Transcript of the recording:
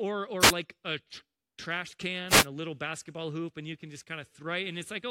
or or like a tr- trash can and a little basketball hoop and you can just kind of throw it and it's like oh